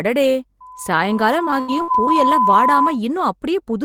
அடடே. சாயங்காலம் ஆகியும் பூ எல்லாம் வாடாம இன்னும் அப்படியே